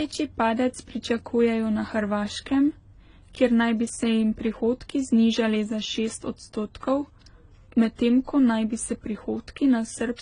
padec pričakujejo na Hrvaškem, kjer naj bi se jim prihodki znižali za šest odstotkov, medtem ko naj bi se prihodki na